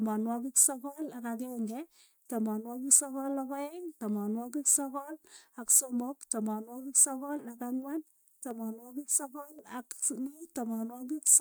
tamanwogik sogol, tamanwogik sogol ak akeng'e, tamanwogik sogol ak aeng', tamanwogik sogol ak somok, tamanwogik sogol ak ang'wan, tamanwogik sogol ak muut, tamanwogik